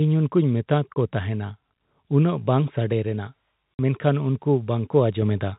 ᱤᱧ ᱩᱱᱠᱩᱧ ᱢᱮᱛᱟᱫ ᱠᱚ ᱛᱟᱦᱮᱸᱱᱟ ᱩᱱᱟᱹᱜ ᱵᱟᱝ ᱥᱟᱰᱮᱭ ᱨᱮᱱᱟᱜ, ᱢᱮᱱᱠᱷᱟᱱ ᱩᱱᱠᱩ ᱵᱟᱝᱠᱚ ᱟᱸᱡᱚᱢ ᱮᱫᱟ ᱾